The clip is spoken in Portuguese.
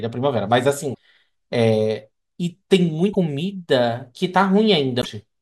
da primavera. Mas assim. É, e tem muita comida que tá ruim ainda hoje.